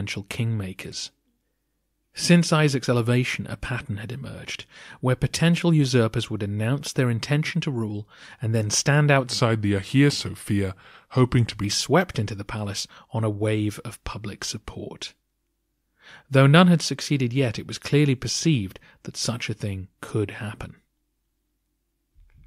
kingmakers. Since Isaac's elevation, a pattern had emerged, where potential usurpers would announce their intention to rule and then stand outside the Hagia Sophia, hoping to be swept into the palace on a wave of public support. Though none had succeeded yet, it was clearly perceived that such a thing could happen.